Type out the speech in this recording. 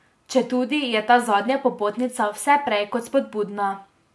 Četudi je ta zadnja popotnica vse prej kot spodbudna.